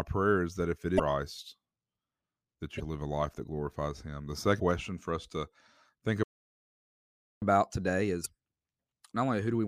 prayer is that if it Christ, that to live a life that glorifies him. The second question for us to think about today is not only who do we